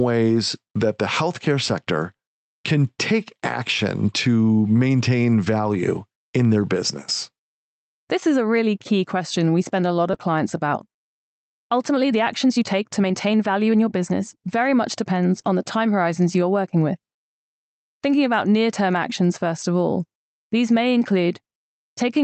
ways that the healthcare sector can take action to maintain value in their business? This is a really key question we spend a lot of clients about. Ultimately, the actions you take to maintain value in your business very much depends on the time horizons you're working with. Thinking about near term actions, first of all, these may include taking